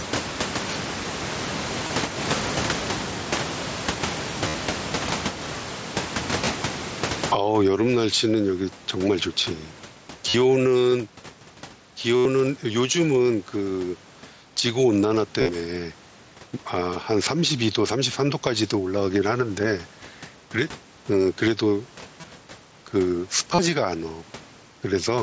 어우, 여름 날씨는 여기 정말 좋지. 기온은 기온은 요즘은 그 지구 온난화 때문에 아, 한 32도, 33도까지도 올라가긴 하는데 그래? 어, 그래도 그 습하지가 않아. 그래서